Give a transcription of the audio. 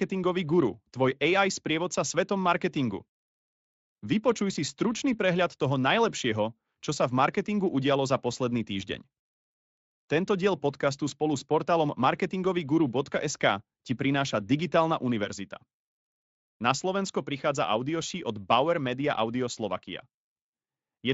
marketingový guru, tvoj AI sprievodca svetom marketingu. Vypočuj si stručný prehľad toho najlepšieho, čo sa v marketingu udialo za posledný týždeň. Tento diel podcastu spolu s portálom marketingoviguru.sk ti prináša Digitálna univerzita. Na Slovensko prichádza audioší od Bauer Media Audio Slovakia. Je